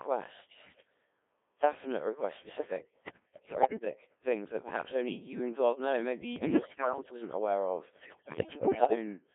requests, definite requests, specific, forensic things that perhaps only you and God know, maybe even your spouse isn't aware of. Make them known